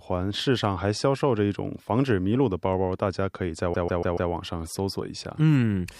环，世上还销售着一种防止迷路的包包，大家可以在网上搜索一下。嗯，